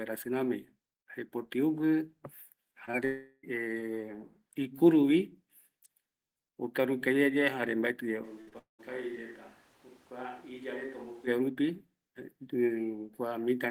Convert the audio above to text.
imbaerasi ramiño, jepotiugui, jare ikuruvi okaru kavia yave, jare mbaeti yave oñepoano kavi yave reta, iyareta oyangareko kavi rupi kua